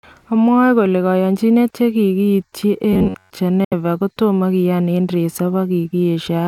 Amwae kole kayanchinet chekikiityi en Geneva kotomoo kiyaan en resoop ak kikiyeshaa